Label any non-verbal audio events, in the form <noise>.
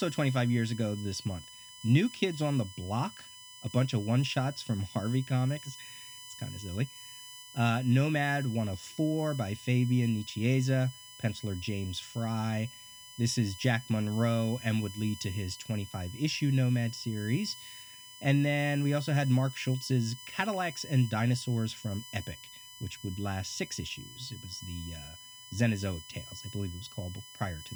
25 years ago this month, New Kids on the Block, a bunch of one shots from <laughs> Harvey Comics. It's kind of silly. Uh, Nomad 1 of 4 by Fabian Nicieza, penciler James Fry, this is Jack Monroe and would lead to his 25 issue Nomad series. And then we also had Mark Schultz's Cadillacs and Dinosaurs from Epic, which would last six issues. It was the uh, Xenozoic Tales, I believe it was called prior to